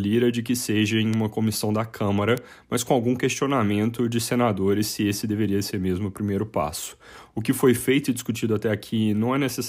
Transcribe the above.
Lira de que seja em uma comissão da Câmara, mas com algum questionamento de senadores se esse deveria ser mesmo o primeiro passo. O que foi feito e discutido até aqui não é